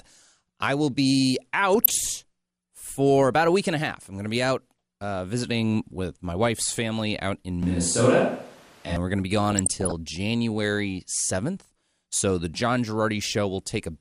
I will be out for about a week and a half. I'm going to be out uh, visiting with my wife's family out in Minnesota, and we're going to be gone until January 7th. So the John Gerardi show will take a bit